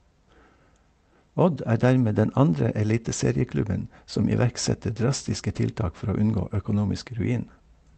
Odd er dermed den andre eliteserieklubben som iverksetter drastiske tiltak for å unngå økonomisk ruin.